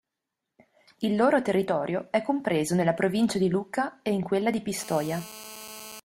Il loro territorio è compreso nella Provincia di Lucca e in quella di Pistoia.